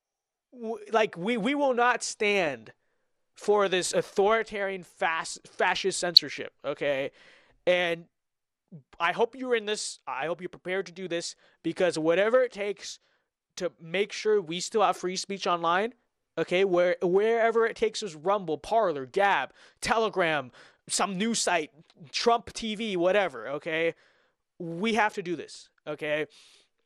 w- like we we will not stand for this authoritarian fast, fascist censorship. Okay, and I hope you're in this. I hope you're prepared to do this because whatever it takes to make sure we still have free speech online. Okay, where wherever it takes us, Rumble, Parler, Gab, Telegram, some news site, Trump TV, whatever. Okay, we have to do this. Okay